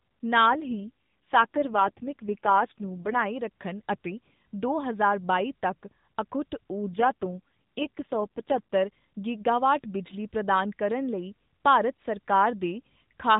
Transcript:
ਨਾਲ ਹੀ ਸਾਕਰਵਾਤਮਿਕ ਵਿਕਾਸ ਨੂੰ ਬਣਾਏ ਰੱਖਣ ਅਤੇ ਦੋ ਹਜ਼ਾਰ ਬਾਈ ਤੱਕ ਅਖੁੱਟ ਊਰਜਾ ਤੋਂ ਇਕ ਸੌ ਪਝੱਤਰ ਗੀਗਾਵਾਟ ਬਿਜਲੀ ਪ੍ਰਦਾਨ ਕਰਨ ਲਈ ਭਾਰਤ ਸਰਕਾਰ ਦੇ